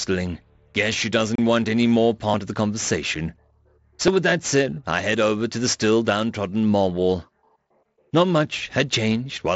whistling. Guess she doesn't want any more part of the conversation. So with that said, I head over to the still downtrodden Marwall. Not much had changed while